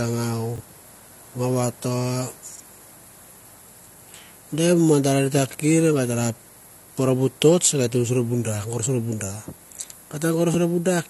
ngau vato, de mi madar va ta kind poro bu torck te vamusiri buda go ta vamusiri mi da